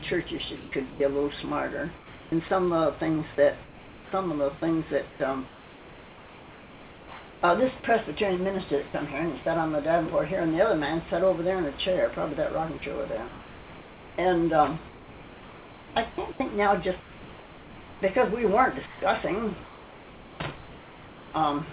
churches should, could be a little smarter in some of the things that, some of the things that, um, uh, this Presbyterian minister that come here and he sat on the davenport here and the other man sat over there in a chair, probably that rocking chair over there. And um, I can't think now just because we weren't discussing um,